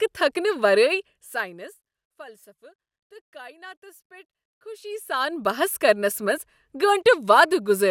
تھکنہٕ ورٲیے ساینس، فلسفہٕ تہٕ کایناتس پیٹھ خوشی سان بحث کرنس منٛز گٲنٛٹہٕ وادٕ